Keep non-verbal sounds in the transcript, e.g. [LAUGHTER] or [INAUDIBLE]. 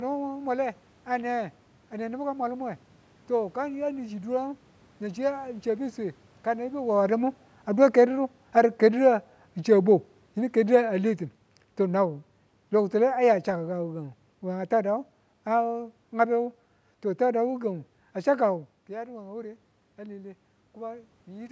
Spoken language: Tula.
no ka mwale, ane nibu ka mwalimu we to kangu ani chi duran ngu techi ye nan chiya chiya be swe kanibi wawadin bu ado keru har kerdi̱du ng chiya a bwau ng ker abe letin to nau lo ki̱tule aya chaku kaku nan gi̱gang wu [HESITATION] to takadawu nan nubu a bewu no a takadawu gi̱gang wu a chakakkaku kiyadu we a ware alele kuma ni yidu